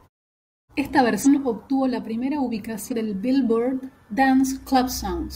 Esta versión obtuvo la primera ubicación del "Billboard" Dance Club Songs.